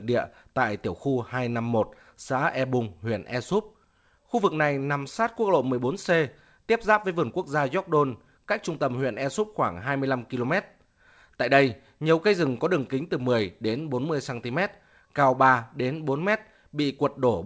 địa tại tiểu khu 251, xã E Bung, huyện E Súp. Khu vực này nằm sát quốc lộ 14C, tiếp giáp với vườn quốc gia Yorkdon, cách trung tâm huyện E Súp khoảng 25 km. Tại đây, nhiều cây rừng có đường kính từ 10 đến 40 cm, cao 3 đến 4 m bị quật đổ